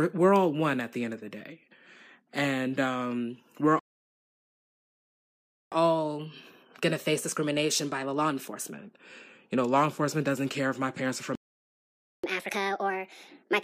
we're all one at the end of the day, and um, we're all gonna face discrimination by the law enforcement. You know, law enforcement doesn't care if my parents are from Africa or my